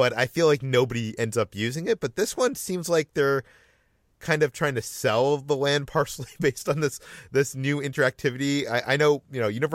But I feel like nobody ends up using it. But this one seems like they're kind of trying to sell the land partially based on this this new interactivity. I, I know you know